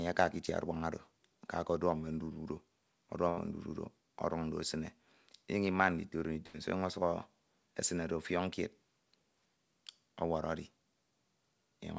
enye aka k'ilie anuañ oro aka ọkọde mme ndudu do ọdọk ndudu do odun do esine inyañ iman ndito oro ndito nsie ọnyañ ọsuk esine do ọfiọñ kied ọnyañ